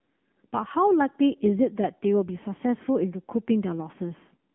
but how likely is it that they will be successful in recouping their losses